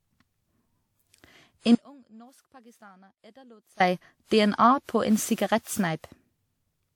En seg DNA på en sigarettsneip.